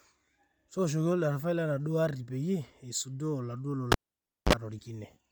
tooshoki olderefai lenaduo aari peyie eisudoo oladuo lola laatorikine